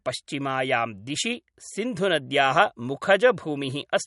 पश्चिमायां दिशि सिन्धुनद्याः मुखजभूमिः अस्ति।